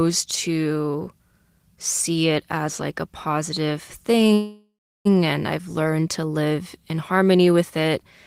to see it as like a positive thing and I've learned to live in harmony with it,